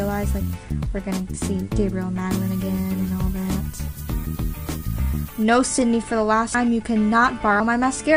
realize, like, we're gonna see Gabriel and Madeline again and all that? No, Sydney, for the last time, you cannot borrow my mascara.